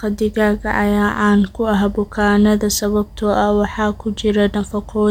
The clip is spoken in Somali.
digaaga ayaa caan ku ah bukaanada sababtoo ah waxaa ku jira nafaqooyin